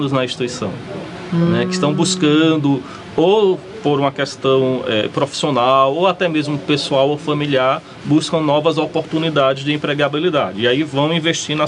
na instituição, hum. né, que estão hum. buscando ou por uma questão é, profissional ou até mesmo pessoal ou familiar, buscam novas oportunidades de empregabilidade. E aí vão investir na